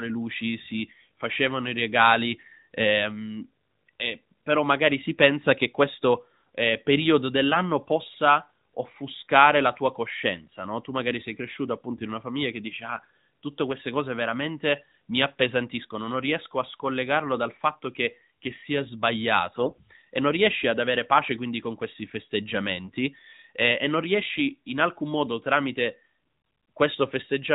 le luci, si facevano i regali, ehm, però magari si pensa che questo eh, periodo dell'anno possa offuscare la tua coscienza, no? Tu magari sei cresciuto appunto in una famiglia che dice, ah, tutte queste cose veramente mi appesantiscono, non riesco a scollegarlo dal fatto che, che sia sbagliato e non riesci ad avere pace quindi con questi festeggiamenti eh, e non riesci in alcun modo tramite questo festeggiamento